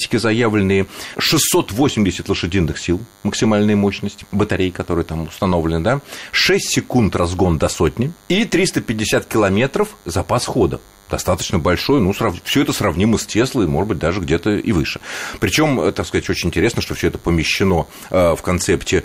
заявленные. 680 лошадиных сил, максимальная мощность батарей, которые там установлены, да, 6 секунд разгон до сотни и 350 километров запас хода достаточно большой, ну, срав... все это сравнимо с Теслой, может быть, даже где-то и выше. Причем, э, так сказать, очень интересно, что все это помещено э, в концепте